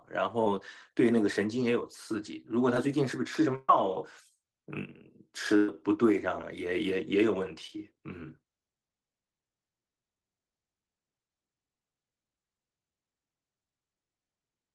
然后对那个神经也有刺激，如果他最近是不是吃什么药，嗯，吃的不对上了，也也也有问题，嗯。